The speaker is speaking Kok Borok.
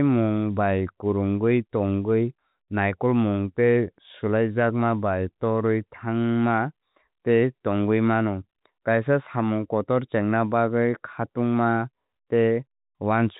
swlaimung bai kwrwngwi tongwi naikolmung tei swlaijakma bai torwi thangma tei tongwi mano. Kaisa samung kotor chengna bagwi khatungma khatungma tei uansukma